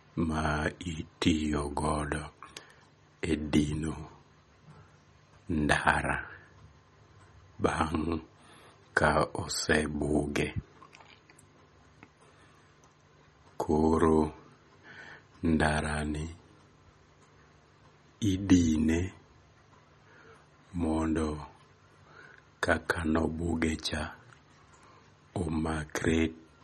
ma itiyogodo e dino ndara bang' ka osebuge, koro ndarani idine mondoo kaka ne obuge cha omakre